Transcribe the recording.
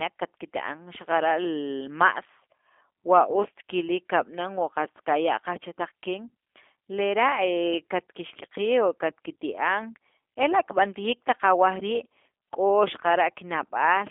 katkiti'an xaqara' li ma's wa ost kiliik kab'anan, wa qast kaya' qaj chetaq keen lera' he katkixk'iyij o katkiti'an ela' b'antajiik taq awaj rii' k'o xaqara' kina'ba'al,